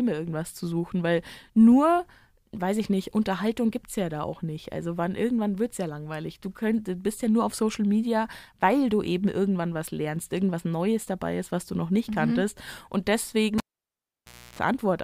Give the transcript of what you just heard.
irgendwas zu suchen, weil nur weiß ich nicht, Unterhaltung gibt es ja da auch nicht. Also wann irgendwann wird es ja langweilig. Du könnt, bist ja nur auf Social Media, weil du eben irgendwann was lernst, irgendwas Neues dabei ist, was du noch nicht mhm. kanntest. Und deswegen Antwort